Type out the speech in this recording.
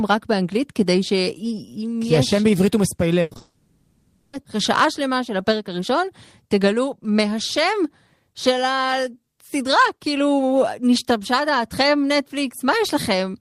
רק באנגלית, כדי שאם יש... כי השם בעברית הוא מספיילר. אחרי שעה שלמה של הפרק הראשון, תגלו מהשם של ה... סדרה, כאילו, נשתבשה דעתכם, נטפליקס, מה יש לכם?